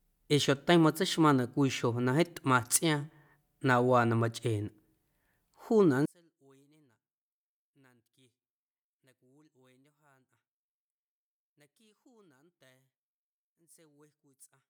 ee xjoteiⁿ matseixmaⁿnaꞌ cwii xjo na jeeⁿ tꞌamⁿ tsꞌiaaⁿ na waa na machꞌeenaꞌ juunaꞌ nntseilꞌueeꞌñenaꞌ na cwiwilꞌueeꞌndyo̱ jaa nnꞌaⁿ naquiiꞌ juunaꞌ nnda̱a̱ nntseiwe cwii tsꞌaⁿ